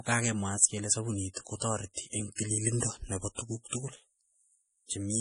kakemwa as kele sapunit kotareti eng' tilindo nepo tukuk tukul chemii